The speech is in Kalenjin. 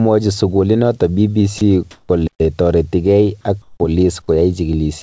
Komwachi sukulinoto BBC kole taretigei ak bolis koyai chigilisyet